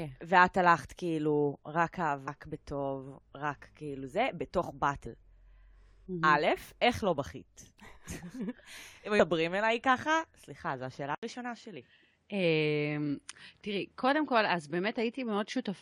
ואת הלכת כאילו, רק אהבה, רק בטוב, רק כאילו זה, בתוך באטל. א', איך לא בכית? אם היו מדברים אליי ככה, סליחה, זו השאלה הראשונה שלי. אמ, תראי, קודם כל, אז באמת הייתי מאוד שותפה